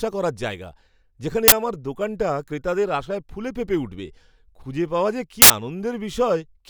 করার জায়গা, যেখানে আমার দোকানটা ক্রেতাদের আসায় ফুলে ফেঁপে উঠবে, খুঁজে পাওয়া যে কী আনন্দের বিষয় কি